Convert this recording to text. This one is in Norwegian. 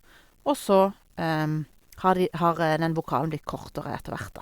Og så har de har den vokalen blitt kortere etter hvert, da.